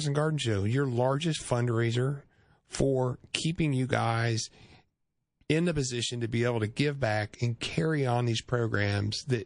and Garden Show, your largest fundraiser for keeping you guys in the position to be able to give back and carry on these programs that